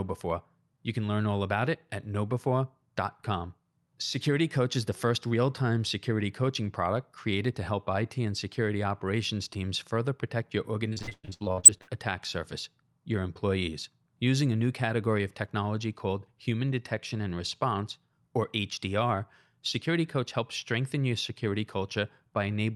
KnowBe4. You can learn all about it at knowbe4.com. Security Coach is the first real time security coaching product created to help IT and security operations teams further protect your organization's largest attack surface, your employees using a new category of technology called Human Detection and Response, or HDR, Security Coach helps strengthen your security culture by enabling